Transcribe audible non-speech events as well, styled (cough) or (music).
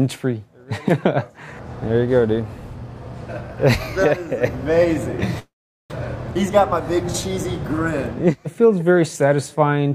it's free. (laughs) there you go, dude that is amazing. He's got my big cheesy grin. It feels very satisfying